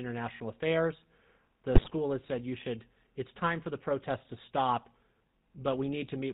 international affairs. The school has said you should, it's time for the protests to stop, but we need to meet